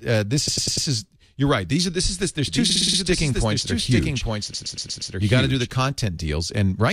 uh, this is you're right. These are this is this. There's two sticking points that are huge. You got to do the content deals, and right